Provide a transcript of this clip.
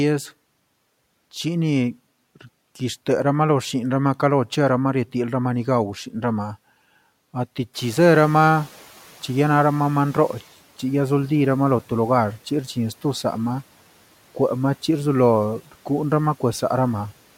chini xkixtere maloshi remanka malocherama tiel remarigaoch rama, atichezerama chiyenaramamanroo chiyazoldila maloto archirchi sto sam' kwa machirzilo koonra makwesara